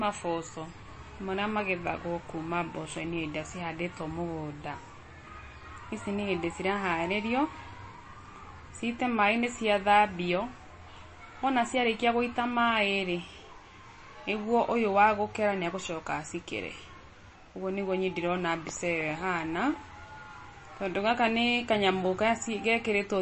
maboco, marĩa magethagwo kuuma mboco-inĩ hĩndĩ ĩrĩa cihandĩtwo mũgũnda. Ici nĩ hĩndĩ ciraharĩrio, ciite maaĩ nĩciathambio, wona ciarĩkia gũita maaĩ rĩ, nĩguo ũyũ wa gũkera nĩ agũcoka acikere. Ũguo nĩguo niĩ ndĩrona mbica ĩyo ĩhana, tondũ gaka nĩ kanyamũ gekĩrĩtwo